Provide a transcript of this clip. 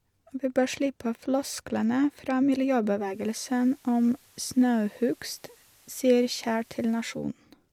Vi bør slippe flosklene fra miljøbevegelsen om snauhugst, sier Kjær til Nationen.